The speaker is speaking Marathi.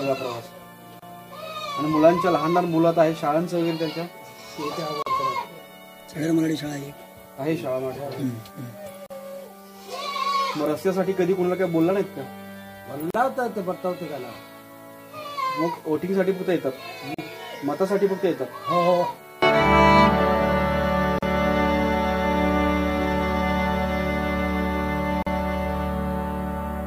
सगळा प्रवास आणि मुलांच्या लहान लहान मुलं तर आहे शाळांचं वगैरे त्यांच्या मराठी शाळा आहे आहे शाळा मराठी मग रस्त्यासाठी कधी कुणाला काय बोलला नाहीत का बोलला होता ते बघता होते त्याला मग ओटिंगसाठी पुता येतात मतासाठी फक्त येतात हो, हो हो